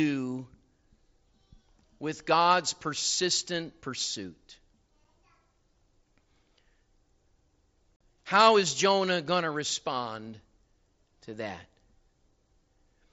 do with God's persistent pursuit? How is Jonah going to respond to that?